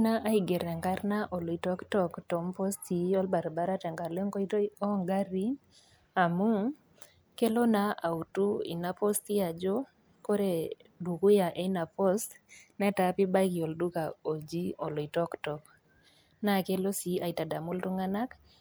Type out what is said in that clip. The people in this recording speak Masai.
naa aiger enkarna oloitokitok too impostii olbaribara tenkala enkoitoi oo ngariin amu, kelo autu naa ina posti ajo, kore dukuya ina post netaa pee ibaiki olduka oji oloitokitok, naa kelo sii atadamu iltung'anak,